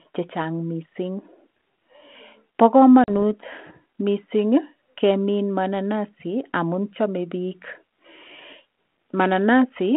chechang mising bo komonut mising kemin mananasi amun cheomei piik mananasi